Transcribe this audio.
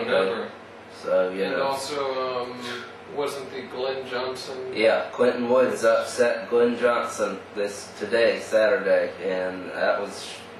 never. So you and know. also, um, wasn't the Glenn Johnson? Yeah, Clinton Woods upset Glenn Johnson this today, Saturday, and that was